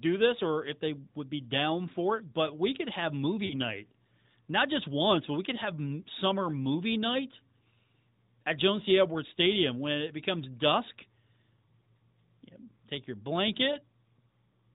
do this or if they would be down for it, but we could have movie night, not just once, but we could have summer movie night at Joan C. Edwards Stadium when it becomes dusk. You know, take your blanket,